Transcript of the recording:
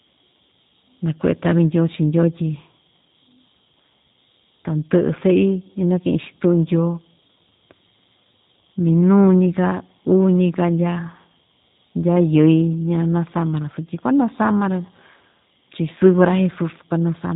nakuꞌve taꞌvi ndyoo chii ndyoo tyi tandɨꞌɨ seꞌi inakiꞌi‑chi tuꞌun ndyoo, minuñi‑ka uuñi‑ka ndya ndya yɨi ña nasama‑ra sutyi kuanasama‑ra chiꞌin sɨvɨ ra jesus kuanasama